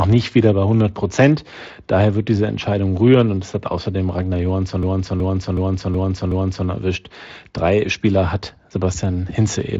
nicht wieder bei 100 Prozent. Daher wird diese Entscheidung rühren und es hat außerdem Ragnar Johansson erwischt. Drei Spieler hat Sebastian Hinze eben